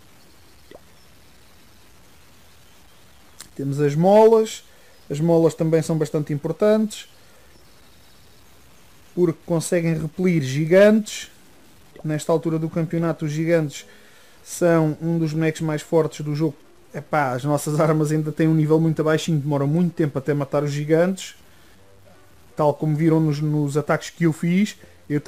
Temos as molas, as molas também são bastante importantes porque conseguem repelir gigantes. Nesta altura do campeonato, os gigantes são um dos bonecos mais fortes do jogo. Epá, as nossas armas ainda têm um nível muito baixinho, demoram muito tempo até matar os gigantes. Tal como viram nos, nos ataques que eu fiz, eu